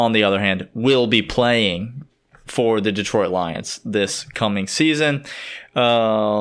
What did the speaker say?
on the other hand, will be playing for the Detroit Lions this coming season. Um,